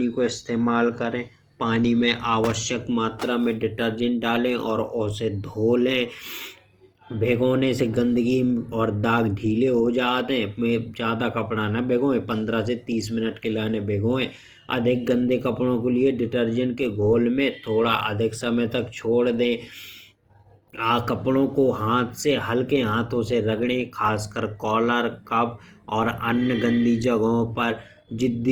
को इस्तेमाल करें। पानी में आवश्यक मात्रा में डिटर्जेंट डाले और उससे धो ले। भिगोने से गंदगी और दाग ढीले हो जात है। ज्यादा कपड़ा ना भिगोए पंद्रह से तीस मिनट के लाने भिगोए। अधिक कपड़ों के लिए डिटर्जेंट के घोल में थोड़ा अधिक समय तक छोड़ दें। कपड़ों को हाथ से हल्के हाथों से रगड़े खासकर कॉलर कप और अन्य गंदी जगहों पर। जिद्दी